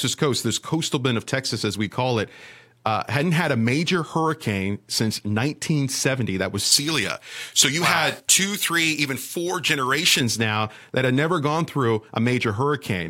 coast, this coastal bend of Texas, as we call it. Uh, hadn't had a major hurricane since 1970. That was Celia. So you wow. had two, three, even four generations now that had never gone through a major hurricane.